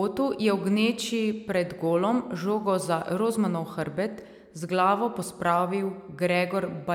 kotu je v gneči pred golom žogo za Rozmanov hrbet z glavo pospravil Gregor